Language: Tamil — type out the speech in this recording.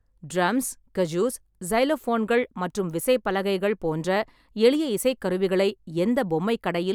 டிரம்ஸ், கஜூஸ், சைலோஃபோன்கள் மற்றும் விசைப்பலகைகள் போன்ற எளிய இசைக்கருவிகளை எந்த பொம்மை கடையிலும்